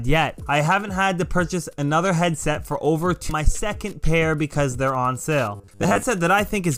yet. I haven't had to purchase another headset for over two my second pair because they're on sale. The headset that I think is